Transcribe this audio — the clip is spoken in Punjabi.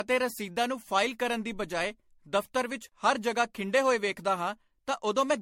ਅਤੇ ਰਸੀਦਾਂ ਨੂੰ ਫਾਈਲ ਕਰਨ ਦੀ ਬਜਾਏ ਦਫ਼ਤਰ ਵਿੱਚ ਹਰ ਜਗ੍ਹਾ ਖਿੰਡੇ ਹੋਏ ਵੇਖਦਾ ਹਾਂ ਤਾਂ ਉਦੋਂ ਮੈਂ